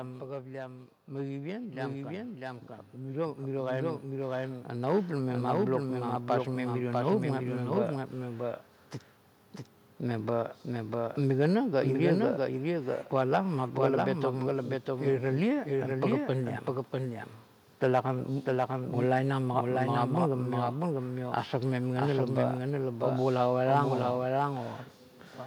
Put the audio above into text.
Pagap liam magip ieng, liam kan. Mirio kan navup la ima blok ma pasimmeng miro navup meba meba migana ga irie kualang mapaga la betong iralie pagap kan liam. Talakan lain iang magabun ba mumion asak meng migana leba obugula kualong o